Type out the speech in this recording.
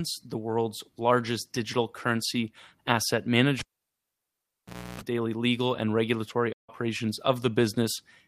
the world's largest digital currency asset manager, daily legal and regulatory operations of the business